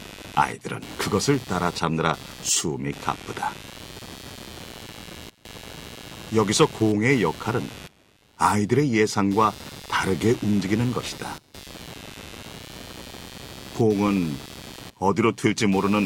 아이들은 그것을 따라 잡느라 숨이 가쁘다. 여기서 공의 역할은 아이들의 예상과 다르게 움직이는 것이다. 공은 어디로 튈지 모르는